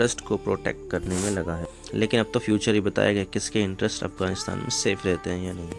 interest को protect करने में लगा है लेकिन अब तो फ्यूचर ही बताया गया किसके इंटरेस्ट अफगानिस्तान में सेफ रहते हैं या नहीं